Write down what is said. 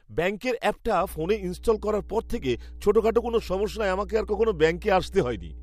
ব্যাঙ্কের অ্যাপটা ফোনে ইনস্টল করার পর থেকে ছোটখাটো কোনও সমস্যায় আমাকে আর কখনও ব্যাঙ্কে আসতে হয়নি।